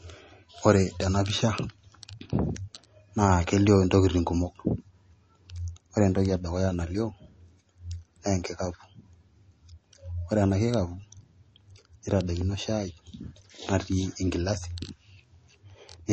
Ore tenapisha, naa kelio intokiting kumok. Ore entoki edukuya nalio, nenkikapu. Ore ena kikapu, na kitadokino shai natii enkilasi,